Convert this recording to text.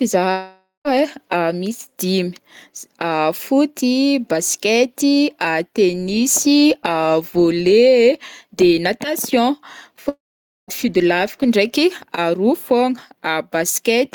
fizahavako ai, misy dimy: foot ii, basket ii, tennis ii, volley e, de natation, fao fidolaviky ndraiky ii aroa fogna: basket